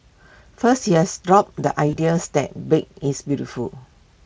first he has dropped the ideas that big is beautiful